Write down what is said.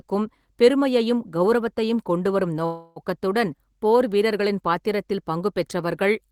பெருமையையும் கௌரவத்தையும் கொண்டுவரும் நோக்கத்துடன், போர்வீரர்களின் பாத்திரத்தில் பங்குபெற்றவர்கள்